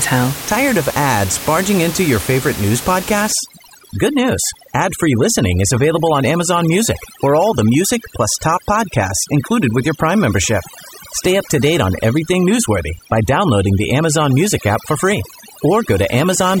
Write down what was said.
how. Tired of ads barging into your favorite news podcasts? Good news. Ad-free listening is available on Amazon Music. For all the music plus top podcasts included with your Prime membership. Stay up to date on everything newsworthy by downloading the Amazon Music app for free or go to